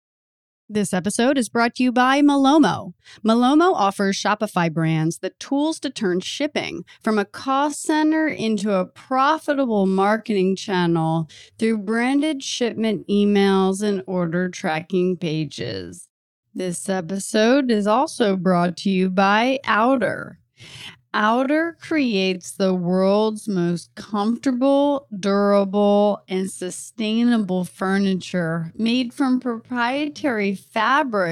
This episode is brought to you by Malomo. Malomo offers Shopify brands the tools to turn shipping from a cost center into a profitable marketing channel through branded shipment emails and order tracking pages. This episode is also brought to you by Outer. Outer creates the world's most comfortable, durable, and sustainable furniture made from proprietary fabrics